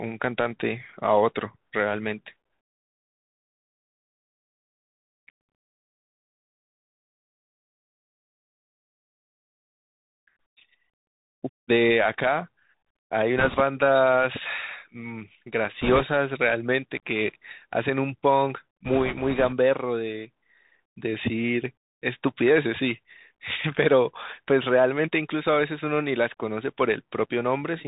un cantante a otro, realmente. De acá hay unas bandas mm, graciosas realmente que hacen un punk muy, muy gamberro de decir estupideces, sí, pero pues realmente incluso a veces uno ni las conoce por el propio nombre,